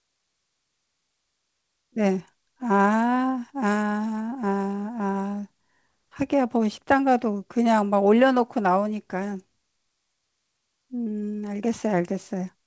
네. 아, 아, 아, 아. 하기야 뭐 식당 가도 그냥 막 올려놓고 나오니까. 음, 알겠어요, 알겠어요.